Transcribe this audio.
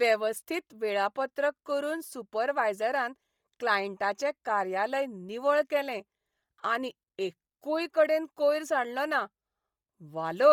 वेवस्थीत वेळापत्रक करून सुपरवायजरान क्लायंटाचें कार्यालय निवळ केलें आनी एक्कूय कडेन कोयर सांडलो ना. वालोर!